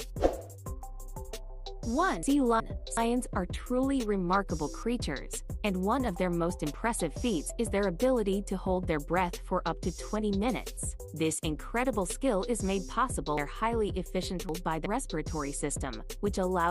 1. Sea lions are truly remarkable creatures and one of their most impressive feats is their ability to hold their breath for up to 20 minutes. This incredible skill is made possible by their highly efficient respiratory system, which allows